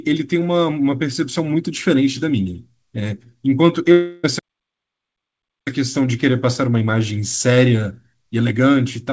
ele tem uma, uma percepção muito diferente da minha. É, enquanto eu essa questão de querer passar uma imagem séria e elegante e